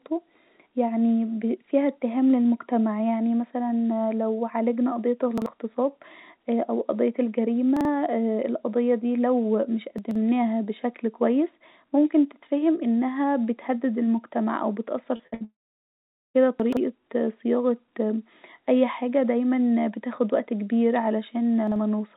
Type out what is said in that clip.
فيها اتهام للمجتمع يعني مثلا لو عالجنا قضيه الاغتصاب أو قضيه الجريمه القضيه ديه لو مش قدمناها بشكل كويس ممكن تتفهم أنها بتهدد المجتمع أو بتاثر سلبي كدا طريقه الصياغة اي حاجه دايما بتاخد وقت كبير عشان منوصلش